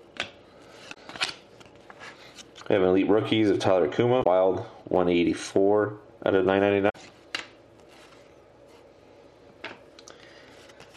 We have an elite rookies of Tyler Cuma Wild, 184 out of 999.